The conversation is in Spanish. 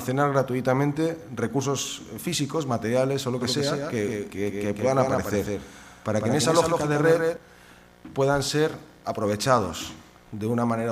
almacenar gratuitamente recursos físicos, materiales o lo que sea, que, puedan aparecer, para que en esa lógica de red puedan ser aprovechados de una manera